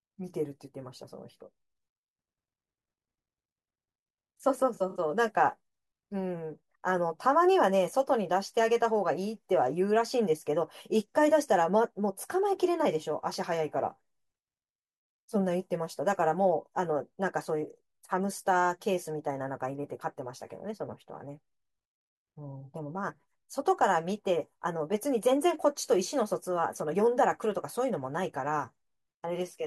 見てるって言ってました、その人。そうそうそうそう。なんか、うん。あの、たまにはね、外に出してあげた方がいいっては言うらしいんですけど、一回出したら、ま、もう捕まえきれないでしょ、足早いから。そんな言ってました。だからもう、あの、なんかそういうハムスターケースみたいな中入れて飼ってましたけどね、その人はね。うん、でもまあ、外から見て、あの別に全然こっちと意思の疎通は、その呼んだら来るとかそういうのもないから、あれですけ